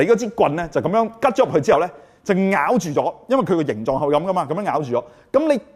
嗰支棍咧就咁樣拮咗入去之後咧，就咬住咗，因為佢個形狀係咁噶嘛，咁樣咬住咗，咁你